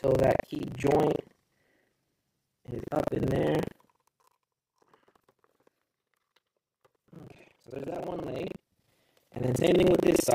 that key joint is up in there. Okay, so there's that one leg. And then same thing with this